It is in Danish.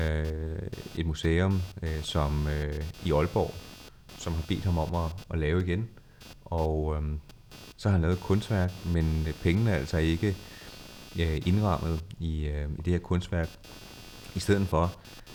øh, et museum øh, som øh, i Aalborg, som har bedt ham om at, at lave igen. Og øh, så har han lavet kunstværk, men øh, pengene er altså ikke øh, indrammet i, øh, i det her kunstværk. I stedet for,